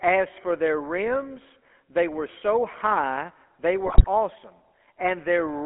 As for their rims, they were so high, they were awesome. And their